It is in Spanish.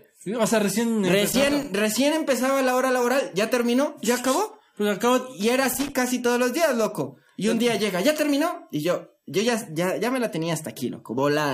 O sea, recién. Recién, recién empezaba la hora laboral, ya terminó, ya acabó. Pues acabó, Y era así casi todos los días, loco. Y un día llega, ya terminó. Y yo, yo ya, ya, ya me la tenía hasta aquí, loco, volada.